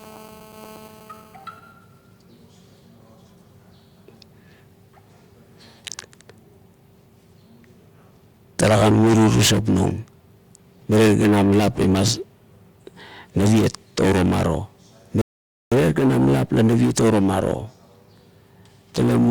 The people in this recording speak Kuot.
muri uri sop nung. Mirie ganan lop imas naviet o uro maro, mirie ganam lap la naviet o uro maro, talakan